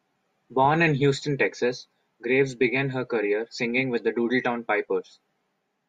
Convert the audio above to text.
Born in Houston, Texas, Graves began her career singing with The Doodletown Pipers.